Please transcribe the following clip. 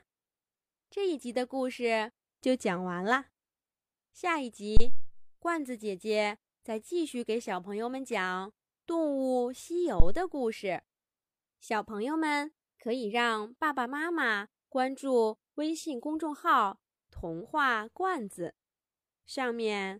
这一集的故事就讲完啦。下一集，罐子姐姐再继续给小朋友们讲动物西游的故事。小朋友们可以让爸爸妈妈关注微信公众号“童话罐子”，上面